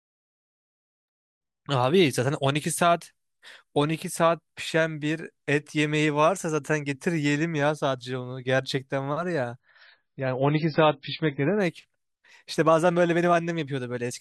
Abi zaten 12 saat 12 saat pişen bir et yemeği varsa zaten getir yiyelim ya sadece onu. Gerçekten var ya. Yani 12 saat pişmek ne demek? İşte bazen böyle benim annem yapıyordu böyle